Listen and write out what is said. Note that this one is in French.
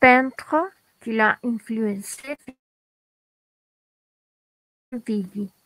peintres qu'il a influencés Zampighi.